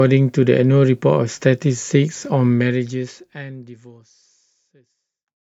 according to the annual report on statistics on marriages and divorces